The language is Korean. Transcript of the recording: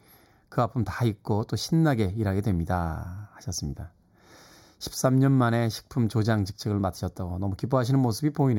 그 아픔 다 잊고 또 신나게 일하게 됩니다. 하셨습니다. 13년 만에 식품 조장 직책을 맡으셨다고 너무 기뻐하시는 모습이 보이네요.